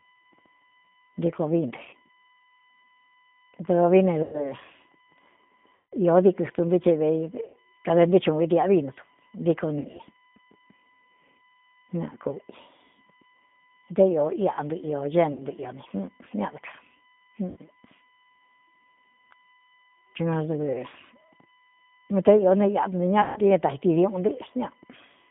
ntíkoo vií ntɨtko vií ne īó ndi kɨtu ntɨ́ chedi kade ntɨɨ́ chuꞌ vi dꞌa vinɨ du ntíko nꞌi ña kuo viꞌi dé ió iꞌa ntɨɨ i ñé nɨɨ i neꞌa dɨ kaña dvɨm té īó ne iꞌa ntu ni ña kandine tāiti diuꞌun ntɨ́ꞌɨ ñaa.